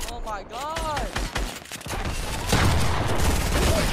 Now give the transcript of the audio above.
Oh my god!